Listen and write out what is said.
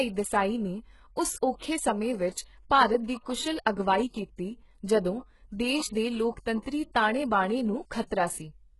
ਦੇਸਾਈ ਨੇ ਉਸ ਔਖੇ ਸਮੇਂ ਵਿੱਚ ਭਾਰਤ ਦੀ ਕੁਸ਼ਲ ਅਗਵਾਈ ਕੀਤੀ, ਜਦੋਂ ਦੇਸ਼ ਦੇ ਲੋਕਤੰਤਰੀ ਤਾਣੇ ਬਾਣੇ ਨੂੰ ਖ਼ਤਰਾ ਸੀ।